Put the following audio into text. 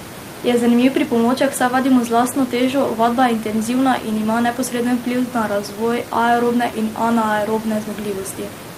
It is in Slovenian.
Je zanimiv pripomoček, saj vadimo z lastno težo, vadba je intenzivna in ima neposreden vpliv na razvoj aerobne in anaerobne zmogljivosti.